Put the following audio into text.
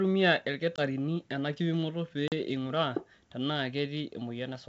Keitumia ilkitarrini ena kipimoto pee einguraa tenaa ketii emoyian